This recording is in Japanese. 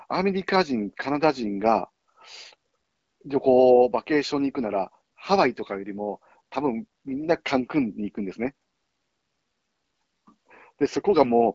アメリカ人、カナダ人が旅行、バケーションに行くなら、ハワイとかよりも、多分みんなカンクンに行くんですね。で、そこがも